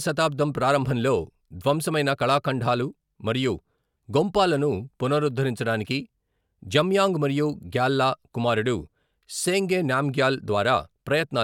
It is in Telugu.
శతాబ్దం ప్రారంభంలో, ధ్వంసమైన కళాఖండాలు మరియు గోంపాలను పునరుద్ధరించడానికి జమ్యాంగ్ మరియు గ్యాల్ల కుమారుడు సెంగే నామ్గ్యాల్ ద్వారా ప్రయత్నాలు